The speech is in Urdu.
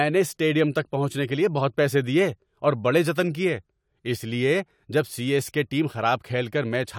میں نے اسٹیڈیم تک پہنچنے کے لیے بہت پیسے دیے اور بڑے جتن کیے، اس لیے جب سی ایس کے ٹیم خراب کھیل کر میچ